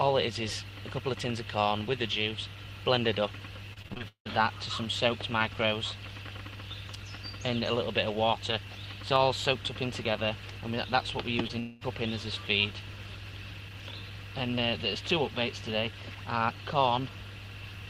all it is is a couple of tins of corn with the juice blended up, and we've added that to some soaked micros and a little bit of water. It's all soaked up in together, and we, that's what we're using cup in as his feed. And uh, there's two updates today: uh, corn,